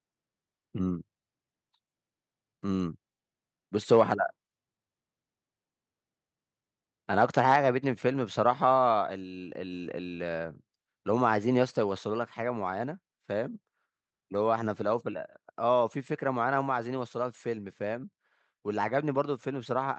امم امم بص هو حلقة انا اكتر حاجة عجبتني في الفيلم بصراحة ال ال ال اللي هم عايزين يا اسطى يوصلوا لك حاجة معينة فاهم اللي هو احنا في الاول في الأ- اه في فكره معينه هم عايزين يوصلوها في الفيلم فاهم واللي عجبني برضو في الفيلم بصراحه